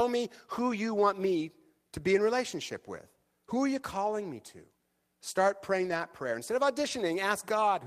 me who you want me to be in relationship with. Who are you calling me to? Start praying that prayer. Instead of auditioning, ask God